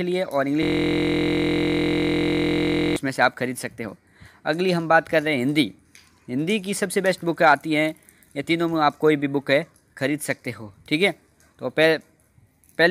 के लिए और इंग्लिश उसमें से आप खरीद सकते हो अगली हम बात कर रहे हैं हिंदी हिंदी की सबसे बेस्ट बुक आती हैं ये तीनों में आप कोई भी बुक है ख़रीद सकते हो ठीक है तो पह, पहली